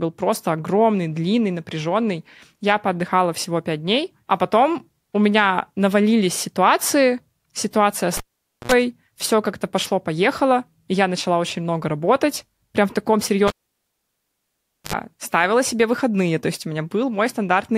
был просто огромный, длинный, напряженный, я поотдыхала всего пять дней, а потом у меня навалились ситуации, ситуация с налоговой, все как-то пошло-поехало, и я начала очень много работать, прям в таком серьезном я ставила себе выходные, то есть у меня был мой стандартный